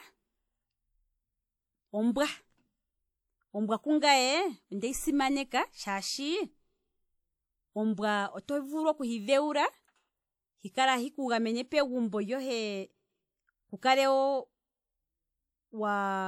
ombwa, ombwa kungaye ondehi simaneka shaashi, omwa oto vulu okuhi dhe wula, hi kale ahi kugamene pegumbo lyohe, ku kale wo waa,